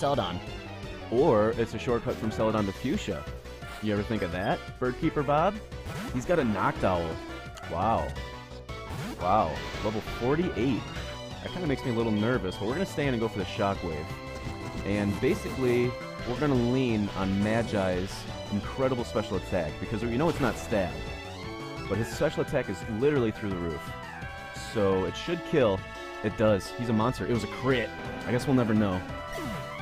Celadon. Or it's a shortcut from Celadon to Fuchsia. You ever think of that, Birdkeeper Bob? He's got a Noctowl. Wow. Wow. Level 48. That kind of makes me a little nervous, but we're going to stay in and go for the shockwave. And basically, we're going to lean on Magi's incredible special attack, because you know it's not stab, but his special attack is literally through the roof. So it should kill, it does. He's a monster. It was a crit. I guess we'll never know.